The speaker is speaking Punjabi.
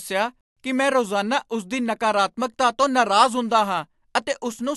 ਦੱਸਿਆ ਕਿ ਮੈਂ ਰੋਜ਼ਾਨਾ ਉਸ ਦੀ ਨਕਾਰਾਤਮਕਤਾ ਤੋਂ ਨਾਰਾਜ਼ ਹੁੰਦਾ ਹਾਂ ਅਤੇ ਉਸ ਨੂੰ